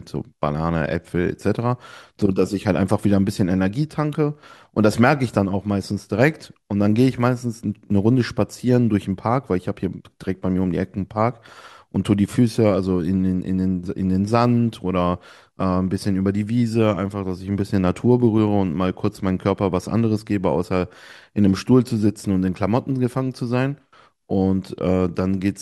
so Banane, Äpfel etc., so dass ich halt einfach wieder ein bisschen Energie tanke und das merke ich dann auch meistens direkt und dann gehe ich meistens n- eine Runde spazieren durch den Park, weil ich habe hier direkt bei mir um die Ecke einen Park und tue die Füße also in den, in den, in den Sand oder äh, ein bisschen über die Wiese, einfach, dass ich ein bisschen Natur berühre und mal kurz meinem Körper was anderes gebe, außer in einem Stuhl zu sitzen und in Klamotten gefangen zu sein. Und äh, dann geht es